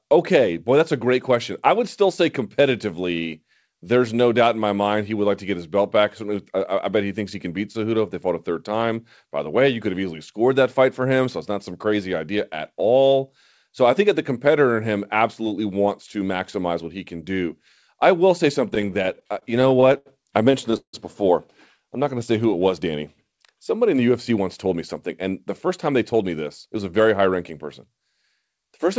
okay. Boy, that's a great question. I would still say competitively, there's no doubt in my mind he would like to get his belt back. Certainly, I, I bet he thinks he can beat Cejudo if they fought a third time. By the way, you could have easily scored that fight for him, so it's not some crazy idea at all. So I think that the competitor in him absolutely wants to maximize what he can do. I will say something that, uh, you know what? I mentioned this before. I'm not going to say who it was, Danny. Somebody in the UFC once told me something, and the first time they told me this, it was a very high-ranking person. The first